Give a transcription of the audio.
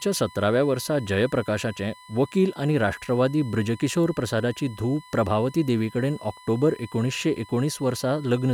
सतराव्या वर्सा जयप्रकाशाचें, वकील आनी राष्ट्रवादी बृज किशोर प्रसादाची धूव प्रभावती देवीकडेन ऑक्टोबर एकुणिसशें एकुणीस वर्सा लग्न